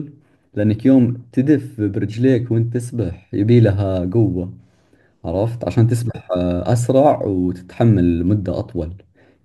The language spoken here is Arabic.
لأنك يوم تدف برجليك وانت تسبح يبي لها قوة عرفت عشان تسبح آه، أسرع وتتحمل مدة أطول